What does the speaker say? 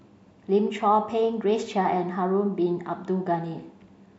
Lim Chor Pee Grace Chia and Harun bin Abdul Ghani